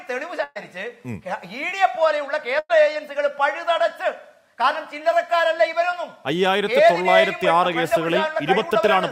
തെളിവ് ശേഖരിച്ച് ഇ പോലെയുള്ള കേന്ദ്ര ഏജൻസികൾ പഴുതടച്ച് കാരണം ചില്ലറക്കാരല്ല ഇവരൊന്നും അയ്യായിരത്തി തൊള്ളായിരത്തി ആറ് കേസുകളിൽ ഇരുപത്തെട്ടിലാണ്